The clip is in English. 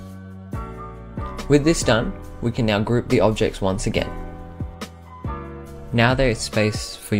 With this done, we can now group the objects once again. Now there is space for